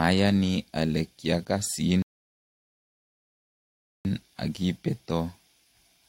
mayani ale kiakasin aki beto